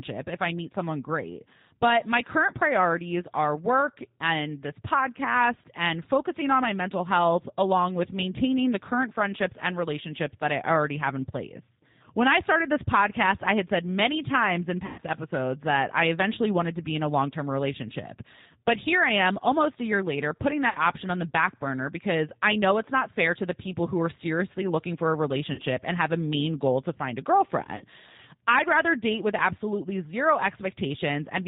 if I meet someone great, but my current priorities are work and this podcast and focusing on my mental health, along with maintaining the current friendships and relationships that I already have in place. When I started this podcast, I had said many times in past episodes that I eventually wanted to be in a long term relationship. But here I am, almost a year later, putting that option on the back burner because I know it's not fair to the people who are seriously looking for a relationship and have a main goal to find a girlfriend. I'd rather date with absolutely zero expectations and